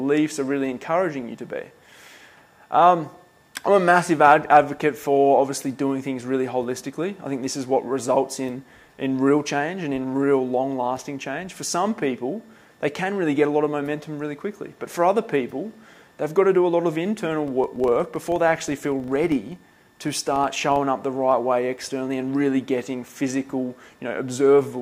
beliefs are really encouraging you to be. Um, I'm a massive ad advocate for obviously doing things really holistically. I think this is what results in, in real change and in real long lasting change. For some people, they can really get a lot of momentum really quickly. But for other people, they've got to do a lot of internal work before they actually feel ready to start showing up the right way externally and really getting physical, you know, observable,